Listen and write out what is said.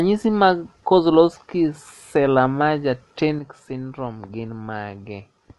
Ranyisi mag Kozlowski Celermajer Tink syndrome gin mage?